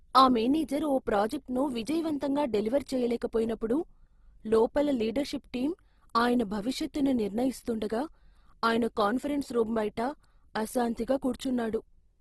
ఆ మేనేజర్ ఓ ప్రాజెక్ట్ను విజయవంతంగా డెలివర్ చేయలేక పోయినప్పుడు, లోపల లీడర్షిప్ టీం ఆయన భవిష్యత్తును నిర్ణయిస్తుండగా ఆయన కాన్ఫరెన్స్ రూమ్ బయట అశాంతిగా కూర్చున్నాడు.